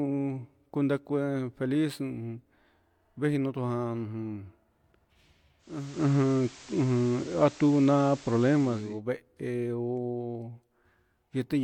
kundaku feliz veinoto jan, ajan ajan atuna problemas ihó vee ihó